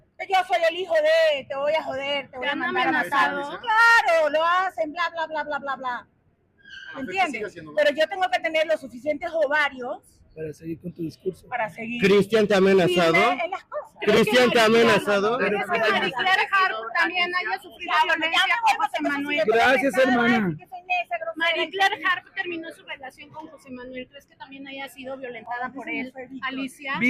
Yo soy el hijo de, te voy a joder, te voy a amenazar. claro, lo hacen, bla, bla, bla, bla, bla, bla. entiendes? Pero yo tengo que tener los suficientes ovarios para seguir con tu discurso. Para seguir. Cristian te ha amenazado. Cristian te ha amenazado. Gracias, hermana esa Claire Harp terminó su relación con José Manuel. ¿Crees que también haya sido violentada por él? Alicia.